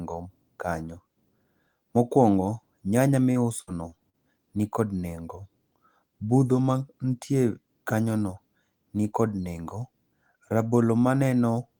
kanyo. Mokwongo nyanya miusono nikod nengo. Budho mantie kanyono nikod nengo. Rabolo maneno